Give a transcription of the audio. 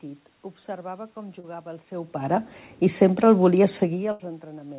petit, observava com jugava el seu pare i sempre el volia seguir als entrenaments.